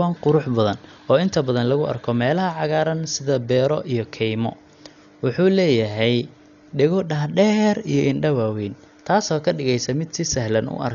qurux badan oo inta badan lagu arko meelaha cagaaran sida beero iyo kaymo. Wuxuu leeyahay dhago dhaadheer iyo indho waaweyn, taasoo ka dhigaysa mid si sahlan u